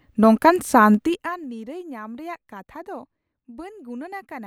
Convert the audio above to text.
ᱱᱚᱝᱠᱟᱱ ᱥᱟᱹᱱᱛᱤ ᱥᱨ ᱱᱤᱨᱟᱹᱭ ᱧᱟᱢ ᱨᱮᱭᱟᱜ ᱠᱟᱛᱷᱟ ᱫᱚ ᱵᱟᱹᱧ ᱜᱩᱱᱟᱹᱱ ᱟᱠᱟᱱᱟ